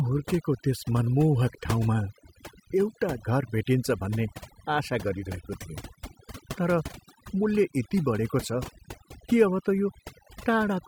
हुर्केको त्यस मनमोहक ठाउँमा एउटा घर भेटिन्छ भन्ने आशा गरिरहेको थिएँ, तर मूल्य यति बढेको छ कि अब त यो टाढाको